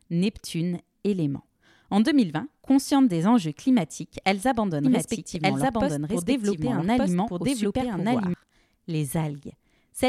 Neptune Éléments. En 2020, conscientes des enjeux climatiques, elles abandonnent respectivement leur poste pour développer un aliment au super pouvoir, les algues.